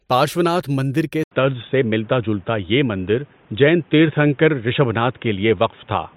پارشوناتھ مندر کے طرز سے ملتا جلتا یہ مندر جین تیرتھنکر رشبھناتھ کے لیے وقف تھا۔